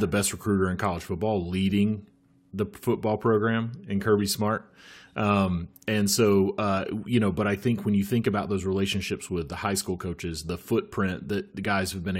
the best recruiter in college football leading the football program in Kirby Smart. Um, and so, uh, you know, but I think when you think about those relationships with the high school coaches, the footprint that the guys have been